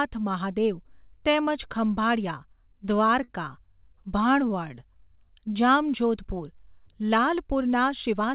મહાદેવ તેમજ ખંભાળીયા, દ્વારકા, ભાણવડ, જામજોધપુર, લાલપુરના